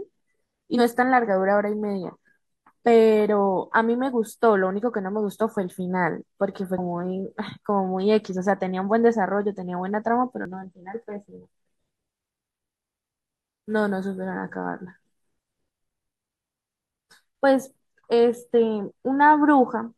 y no es tan larga, dura hora y media. Pero a mí me gustó, lo único que no me gustó fue el final, porque fue muy, como muy X, o sea, tenía un buen desarrollo, tenía buena trama, pero no, al final pésimo. No, no supieron acabarla. Pues, este, una bruja,